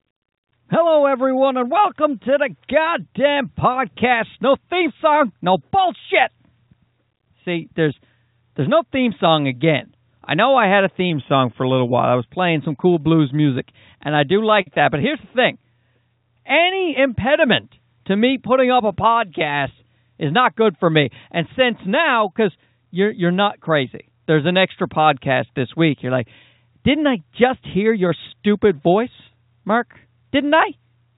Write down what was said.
Hello, everyone, and welcome to the goddamn podcast. No theme song, no bullshit. See, there's there's no theme song again. I know I had a theme song for a little while. I was playing some cool blues music, and I do like that. But here's the thing: any impediment to me putting up a podcast is not good for me. And since now, because you're you're not crazy, there's an extra podcast this week. You're like, didn't I just hear your stupid voice, Mark? didn't I?